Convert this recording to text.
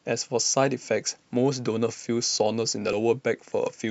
as for side effects most donors feel soreness in the lower back for A few